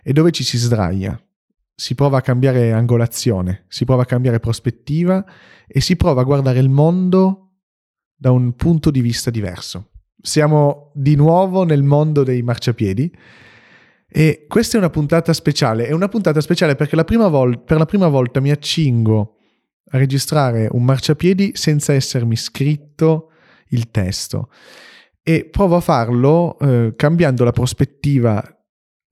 e dove ci si sdraia. Si prova a cambiare angolazione, si prova a cambiare prospettiva e si prova a guardare il mondo da un punto di vista diverso. Siamo di nuovo nel mondo dei marciapiedi e questa è una puntata speciale. È una puntata speciale perché la vol- per la prima volta mi accingo a a registrare un marciapiedi senza essermi scritto il testo e provo a farlo eh, cambiando la prospettiva